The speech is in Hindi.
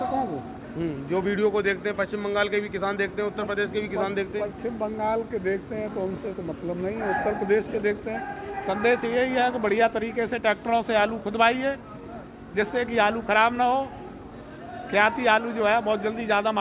दर्शकों को हम्म, जो वीडियो को देखते हैं पश्चिम बंगाल के भी किसान देखते हैं उत्तर प्रदेश के भी किसान देखते हैं पश्चिम बंगाल के देखते हैं तो उनसे तो मतलब नहीं है उत्तर प्रदेश के देखते हैं संदेश यही है कि बढ़िया तरीके से ट्रैक्टरों से आलू खुदवाइए जिससे कि आलू ख़राब ना हो ख्याति आलू जो है बहुत जल्दी ज़्यादा